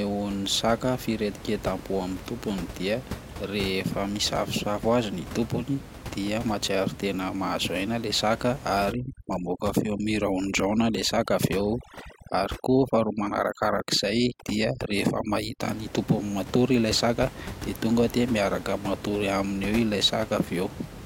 hanehoan'ny saka firaiketam-po amin'ny tompony dia rehefa misafosafo azy ny tompony dia mahatsiaro tena mahazo aina ilay saka ary mamoaka feo miraondraona lay saka avy eo ary koa faharoa manarakarak'izay dia rehefa mahita ny tompony matory ilay saka de tonga de miaraka matory aminy eo ilay saka avy eo.